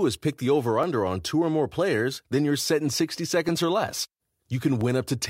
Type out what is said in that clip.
is pick the over under on two or more players, then you're set in 60 seconds or less. You can win up to